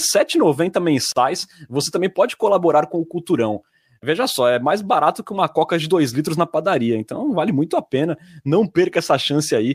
R$ 7,90 mensais, você também pode colaborar com o Culturão. Veja só, é mais barato que uma coca de 2 litros na padaria, então vale muito a pena. Não perca essa chance aí